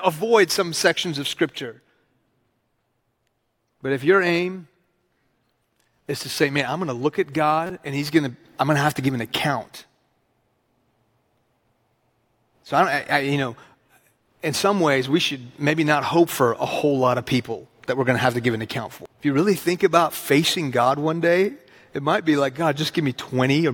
avoid some sections of Scripture. But if your aim is to say, man, I'm going to look at God and he's going to, I'm going to have to give an account. So, I, I, you know, in some ways, we should maybe not hope for a whole lot of people that we're going to have to give an account for. If you really think about facing God one day, it might be like, God, just give me 20 or